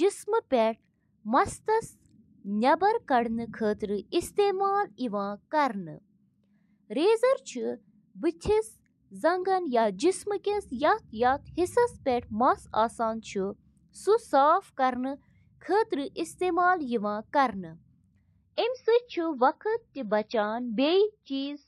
گرمی پٲدٕ کرنہٕ خٲطرٕ بجلی ہنٛد استعمال کران یُس روٹی ٹوسٹس منٛز براؤن چُھ کران۔ ٹوسٹر اوون چِھ برقی کرنٹ سۭتۍ کوائلن ہنٛد ذریعہٕ تیار گژھن وٲل انفراریڈ